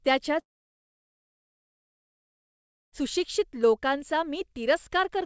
रस्त्याच्या सुशिक्षित लोकांचा मी तिरस्कार